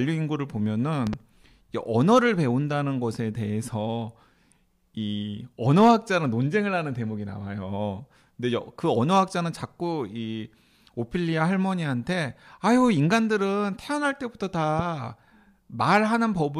인구를 보면은 이 언어를 배운다는 것에 대해서 이 언어학자는 논쟁을 하는 대목이 나와요. 근데 그 언어학자는 자꾸 이 오피리아 할머니한테 아유 인간들은 태어날 때부터 다 말하는